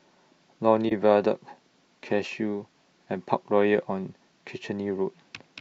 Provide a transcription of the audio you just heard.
Lornie Viaduct Cashew and Parkroyal on Kitchener Road